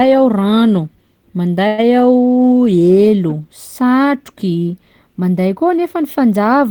aho rano, manday aho elo, satroky, manday koa nefany fanjava,